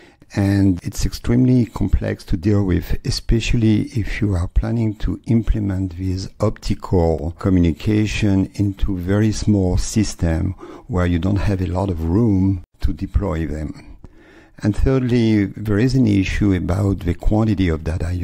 And it's extremely complex to deal with, especially if you are planning to implement this optical communication into very small system where you don't have a lot of room to deploy them. And thirdly, there is an issue about the quantity of data you